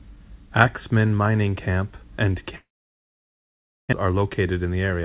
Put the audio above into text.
Axmin Mining Camp and are located in the area.